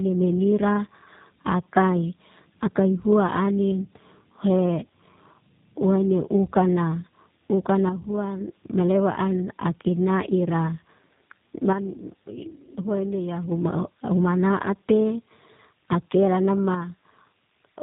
menira, akai. Akai hua anin, hwe waneu ukana. Ukana huan melewa an akinaira. Man i huane ya huma o humana'ate, akeranama